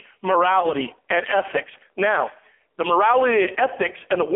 morality and ethics. Now, the morality and ethics and the